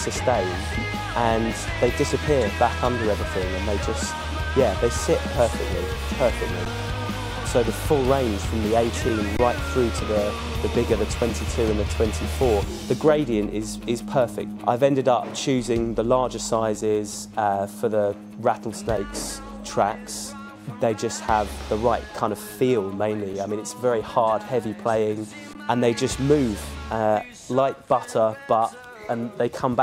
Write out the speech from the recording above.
sustain, and they disappear back under everything, and they just, yeah, they sit perfectly, perfectly. So the full range from the 18 right through to the, the bigger, the 22 and the 24, the gradient is, is perfect. I've ended up choosing the larger sizes uh, for the rattlesnakes tracks they just have the right kind of feel mainly. I mean, it's very hard, heavy playing, and they just move uh, like butter, but and they come